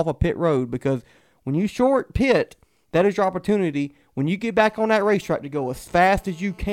a of pit road because when you short pit, that is your opportunity when you get back on that racetrack to go as fast as you